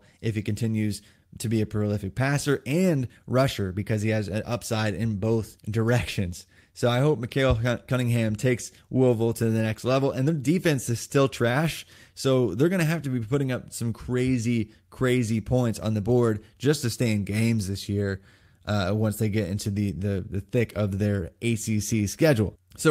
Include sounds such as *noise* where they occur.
if he continues to be a prolific passer and rusher because he has an upside in both *laughs* directions. So I hope Malik Cunningham takes Louisville to the next level. And their defense is still trash. So they're going to have to be putting up some crazy, crazy points on the board just to stay in games this year uh, once they get into the, the, the thick of their ACC schedule. So